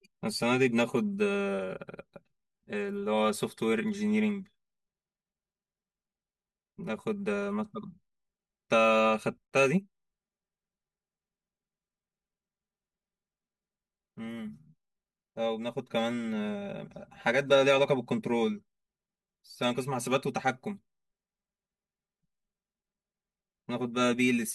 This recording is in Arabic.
السنة دي بناخد آه، اللي هو سوفت وير انجينيرنج بناخد آه، مثلا انت خدتها دي امم وبناخد كمان آه، حاجات بقى ليها علاقة بالكنترول بس انا قسم حسابات وتحكم ناخد بقى بي ال